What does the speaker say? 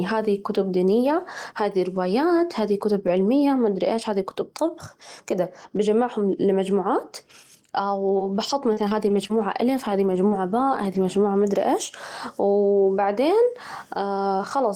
هذي كتب دينية، هذي روايات، هذي كتب علمية، ما أدري إيش هذي كتب طبخ، كدا بجمعهم لمجموعات أو بحط مثلًا هذي المجموعة ألف، هذي مجموعة باء، هذي مجموعة ما أدري ايش، بعدين خلاص